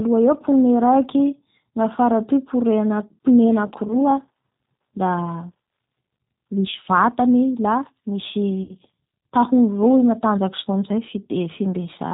eo pone raiky gnafara atoy pone anaky roa la misy vatany la misy tahony roy matanjaky soa amizay finde-findesa